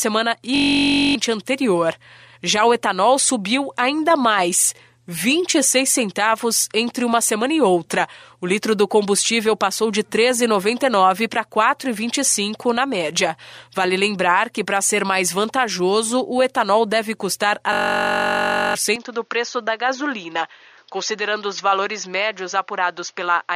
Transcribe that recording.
semana imediatamente anterior. Já o etanol subiu ainda mais. 26 centavos entre uma semana e outra. O litro do combustível passou de 13,99 para 4,25 na média. Vale lembrar que para ser mais vantajoso, o etanol deve custar até 70% do preço da gasolina. Considerando os valores médios apurados pela